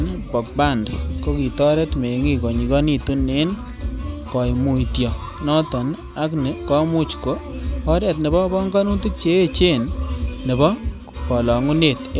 Pokphand, kokitoret mengik konyigonitun en koimutio noton, ak ni komuch ko oret nebo pongonutik che echen nobo kolongunet